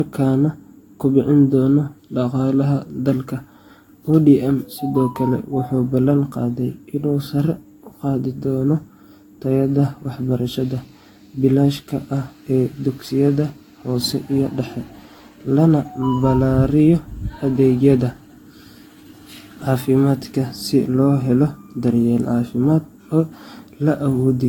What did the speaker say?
markaana kobcin doona dhaqaalaha dalka. ODM sidoo kale wuxuu ballan qaaday inuu sare u qaadi doono tayada waxbarashada bilaashka ah ee dugsiyada hoose iyo dhexe, lana ballaariyo adeegyada caafimaadka si loo helo daryeel caafimaad oo la awoodi